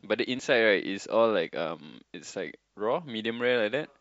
but the inside right is all like um it's like raw medium rare like that